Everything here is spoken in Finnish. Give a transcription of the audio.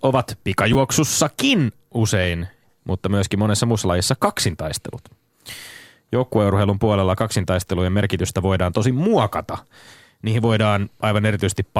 ovat pikajuoksussakin usein, mutta myöskin monessa muussa lajissa kaksintaistelut. Joukkueurheilun puolella kaksintaistelujen merkitystä voidaan tosi muokata – niihin voidaan aivan erityisesti